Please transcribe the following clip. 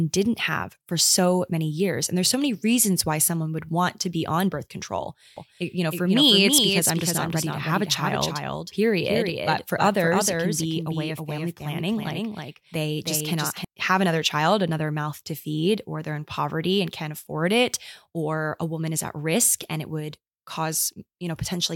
and didn't have for so many years. And there's so many reasons why someone would want to be on birth control. It, you know, for me, it's because I'm just not ready to have a child, period. But for others, it can be a way of family planning. Like they just cannot have another child, another mouth to feed, or they're in poverty and can't afford it, or a woman is at risk and it would cause, you know, potentially